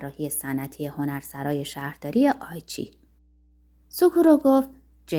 طراحی صنعتی هنرسرای شهرداری آیچی سوکورو گفت